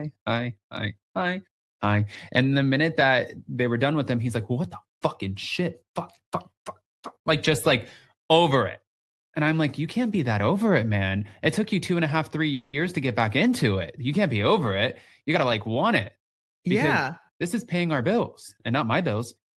hi hi hi hi and the minute that they were done with him he's like what the fucking shit fuck fuck fuck fuck like just like over it and I'm like, you can't be that over it, man. It took you two and a half, three years to get back into it. You can't be over it. You got to like want it. Yeah. This is paying our bills and not my bills,